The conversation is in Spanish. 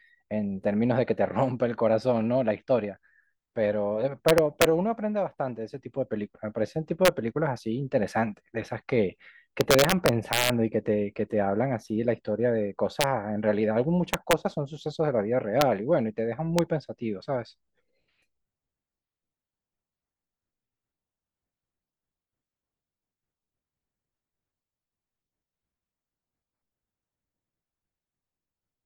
en términos de que te rompe el corazón, ¿no? La historia. Pero, eh, pero, pero uno aprende bastante de ese tipo de películas. Me parecen tipo de películas así interesantes, de esas que, que te dejan pensando y que te, que te hablan así de la historia de cosas. En realidad, algún- muchas cosas son sucesos de la vida real y bueno, y te dejan muy pensativo, ¿sabes?